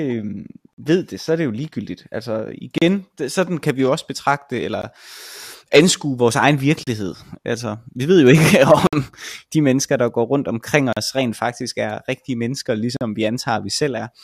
øh, ved det, så er det jo ligegyldigt. Altså igen, det, sådan kan vi jo også betragte, eller anskue vores egen virkelighed. Altså, vi ved jo ikke, om de mennesker, der går rundt omkring os, rent faktisk er rigtige mennesker, ligesom vi antager, vi selv er.